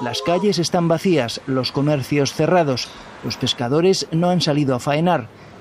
las calles están vacías, los comercios cerrados, los pescadores no han salido a faenar